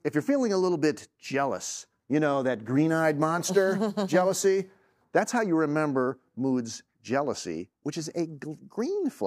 if you're feeling a little bit jealous, you know, that green-eyed monster, jealousy, that's how you remember Mood's jealousy, which is a green-flowered